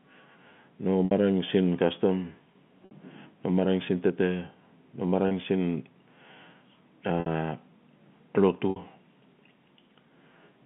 marang siin custom. no marang siin tete-no marang siin